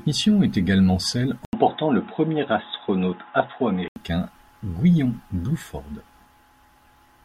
mission est également celle emportant le premier astronaute afro-américain, Guion Bluford.